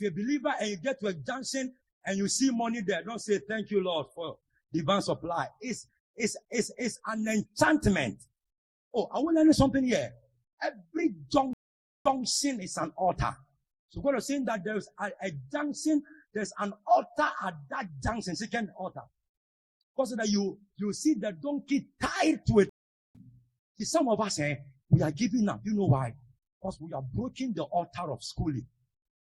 you're a believer and you get to a junction and you see money there, don't say thank you, Lord, for divine supply. It's, it's, it's, it's an enchantment. Oh, are we learning something here? Every junction is an altar. So God is saying that there is a, a junction, there's an altar at that junction, second altar. Because that you, you see the donkey tied to a See, some of us, eh, we are giving up. You know why? Because we are breaking the altar of schooling.